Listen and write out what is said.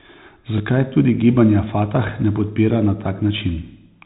Zakaj tudi gibanja Fatah ne podpira na tak način?